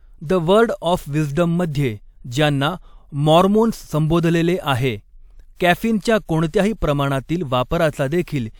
'the word of wisdom' मध्ये ज्यांना 'Mormons' संबोधलेले आहे, कॅफीनच्या कोणत्याही प्रमाणातील वापराचा देखील